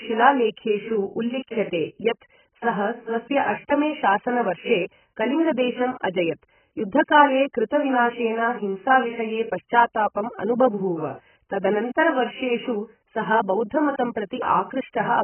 शिलालेखेषु उल्लिख्यते यत्, सः स्वस्य अष्टमे शासनवर्षे कलिङ्गदेशम् अजयत्, युद्धकाले कृतविनाशेन हिंसाविषये पश्चात्तापम् अनुबभूव, तदनन्तरवर्षेषु सः बौद्धमतं प्रति आकृष्टः